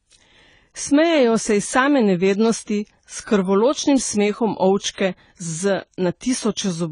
Smejejo se iz same nevednosti, s krvoločnim smehom ovčke z na tisoče